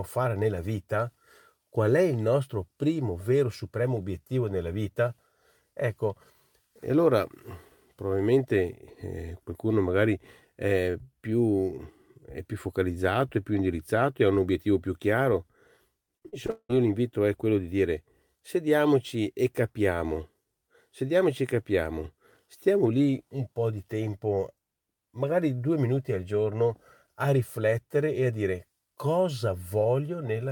fare nella vita? Qual è il nostro primo, vero, supremo obiettivo nella vita? Ecco, e allora probabilmente eh, qualcuno magari è più, è più focalizzato, è più indirizzato, e ha un obiettivo più chiaro. Insomma, io l'invito è quello di dire Sediamoci e capiamo. Sediamoci e capiamo. Stiamo lì un po' di tempo, magari due minuti al giorno, a riflettere e a dire cosa voglio nella